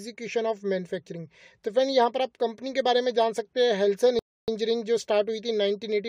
execution of manufacturing तो friend यहाँ पर आप कंपनी के बारे में जान सकते हैं हेल्सन इंजीनियरिंग जो स्टार्ट हुई थी नाइनटीन एटी